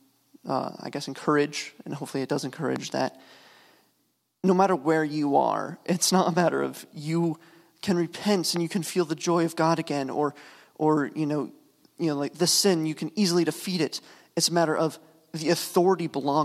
uh, I guess, encourage, and hopefully it does encourage that no matter where you are, it's not a matter of you can repent and you can feel the joy of God again, or, or you know, you know, like this sin, you can easily defeat it. It's a matter of the authority belongs